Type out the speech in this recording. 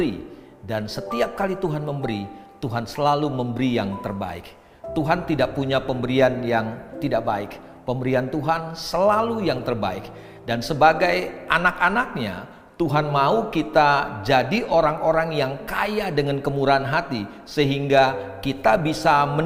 memberi dan setiap kali Tuhan memberi, Tuhan selalu memberi yang terbaik. Tuhan tidak punya pemberian yang tidak baik. Pemberian Tuhan selalu yang terbaik dan sebagai anak-anaknya Tuhan mau kita jadi orang-orang yang kaya dengan kemurahan hati, sehingga kita bisa